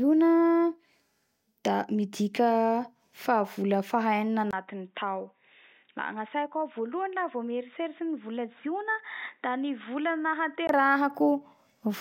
jiona da midika fa vola faha enina anatiny tao da gnatsaiko ao voalohany vo mieritseritsy volana jiona da ny vola nahaterahako